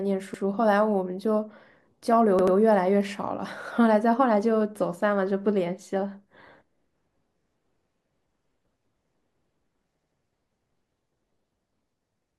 念书，后来我们就交流越来越少了，后来再后来就走散了，就不联系了。